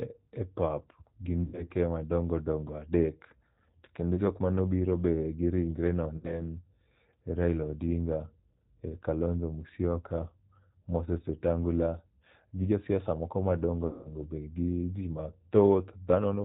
e pap gi ndeke madongo dongo adek. To kendo jok manobiro be gi ringre no en Raila Odinga, Kalonza Musyoka, Moses Wetangula, gi josiasa moko madongo be gi ji mathoth, dhano